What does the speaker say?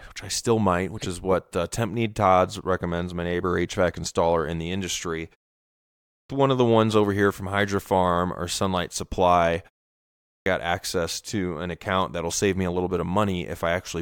which I still might, which is what uh, Need Todd's recommends, my neighbor HVAC installer in the industry one of the ones over here from Hydrofarm or Sunlight Supply. got access to an account that'll save me a little bit of money if I actually